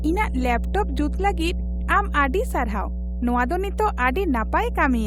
ᱤᱧᱟᱹᱜ ᱞᱮᱯᱴᱚᱯ ᱡᱩᱛ ᱞᱟᱹᱜᱤᱫ ᱟᱢ ᱟᱹᱰᱤ ᱥᱟᱨᱦᱟᱣ ᱾ ᱱᱚᱶᱟ ᱫᱚ ᱱᱤᱛᱚᱜ ᱟᱹᱰᱤ ᱱᱟᱯᱟᱭ ᱮ ᱠᱟᱹᱢᱤ